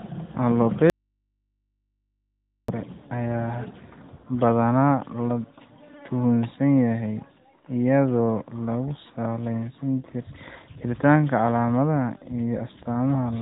Alopecia hore ayaa badanaa la tuhunsan yahay iyadoo lagu salaynayo jiritaanka calaamadaha iyo astaamaha